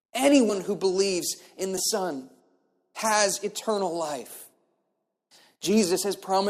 Anyone who believes in the Son has eternal life. Jesus has promised